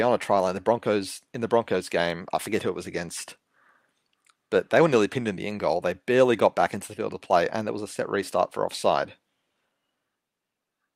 on a try line. The Broncos in the Broncos game, I forget who it was against, but they were nearly pinned in the end goal. They barely got back into the field of play, and there was a set restart for offside.